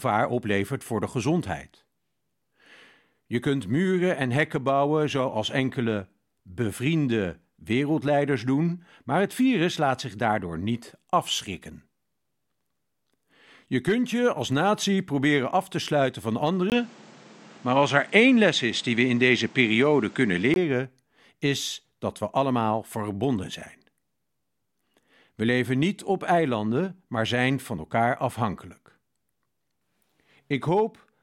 gevaar oplevert voor de gezondheid. Je kunt muren en hekken bouwen zoals enkele bevriende wereldleiders doen, maar het virus laat zich daardoor niet afschrikken. Je kunt je als natie proberen af te sluiten van anderen, maar als er één les is die we in deze periode kunnen leren, is dat we allemaal verbonden zijn. We leven niet op eilanden, maar zijn van elkaar afhankelijk. Ik hoop